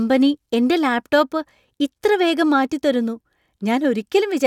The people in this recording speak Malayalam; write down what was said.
കമ്പനി എന്‍റെ ലാപ്ടോപ്പ് ഇത്രവേഗം മാറ്റി തരുമെന്ന്‌ ഞാൻ ഒരിക്കലും